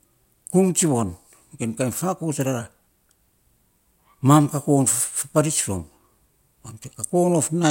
gum tsivon ge kainy fakouts a guminy fan, ge kainy fakouts rara, mam kakon faparits rom mam te kakon of nai,